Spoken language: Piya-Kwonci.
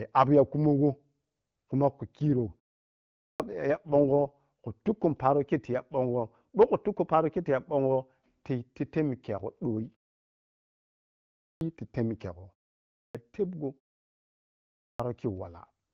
a’bi ya khumogho kumu khu kirou ya-ya ɓongho kha tukkou paro kei ti ya ɓongho ti-ti temi kesho ƌoi ti temin kegho so, tebgho paro kei wala,